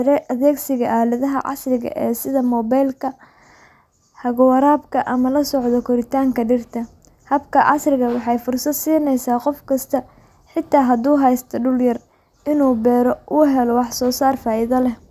adeegsiga aaladaha casriga ah sida moobilka lagu hago waraabka ama la socodka koritaanka dhirta. Hababkan casriga ah waxay fursad siinayaan qof kasta, xitaa haddii uu haysto dhul yar, inuu beero oo uu helo wax-soosaar faa’iido leh.